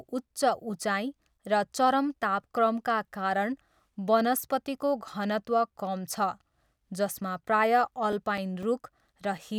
उच्च उचाइ र चरम तापक्रमका कारण, वनस्पतिको घनत्व कम छ, जसमा प्रायः अल्पाइन रुख र